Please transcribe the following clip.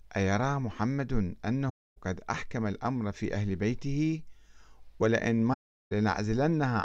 أيرى محمد أنه قد أحكم الأمر في أهل بيته ولئن لنعزلنها